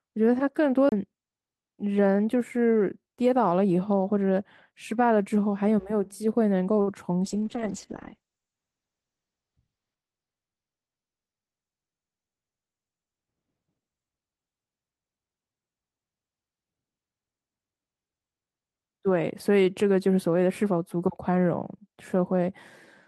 我觉得他更多问人，就是跌倒了以后，或者失败了之后，还有没有机会能够重新站起来。对，所以这个就是所谓的是否足够宽容社会。